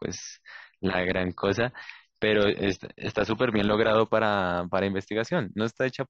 es la gran cosa, pero es- está súper bien logrado para, para investigación. No está hecha